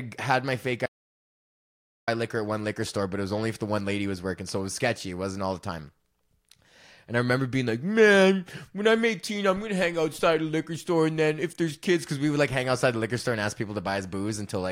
had my fake buy liquor at one liquor store, but it was only if the one lady was working, so it was sketchy. It wasn't all the time. And I remember being like, man, when I'm 18, I'm gonna hang outside a liquor store, and then if there's kids, because we would like hang outside the liquor store and ask people to buy us booze until like